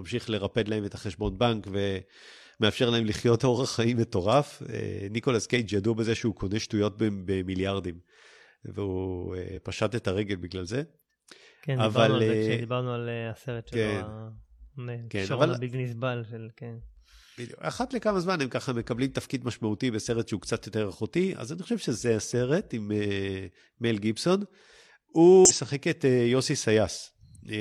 שממשיך לרפד להם את החשבון בנק ומאפשר להם לחיות אורח חיים מטורף. אה, ניקולס קייג' ידוע בזה שהוא קונה שטויות במיליארדים, והוא אה, פשט את הרגל בגלל זה. כן, אבל... דיברנו על זה כשדיברנו על הסרט כן, שלו, כן, כן שרון הביג אבל... נסבל של, כן. בדיוק. אחת לכמה זמן הם ככה מקבלים תפקיד משמעותי בסרט שהוא קצת יותר איכותי, אז אני חושב שזה הסרט עם uh, מייל גיבסון. הוא משחק את אה, יוסי סייס, אה,